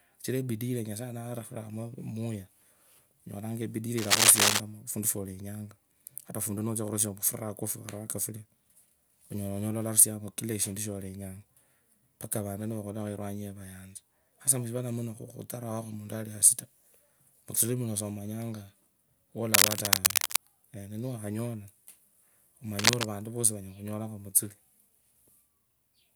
ebidii yiraa nyasaye nokhafuriremo emwiya onyolanga ebidii ilia ilakhuvusianga mufundi fwolenyanga ata ofundu turangwa fwariaka fwulia okinyola olarusiamo kula eshindu sholenyanga. Sasa mushivala muno niwakhanyola omenya vantu vosi vanyula khunyorakho mutsuli.